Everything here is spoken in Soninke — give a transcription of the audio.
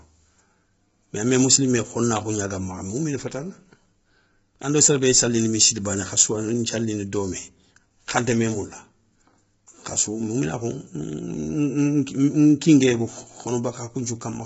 Mais amé moussilmé khonakhou gnagamakha moumini fétaŋa. Ando séré béyi salini missidé bané khassou ya nthialini domé khanta mé moula, khassou mouminakhou nkingué khonou baka khakou nthiou khama